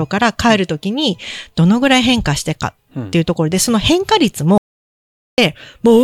ろから帰るときに、どのぐらい変化してかっていうところで、その変化率もて、もう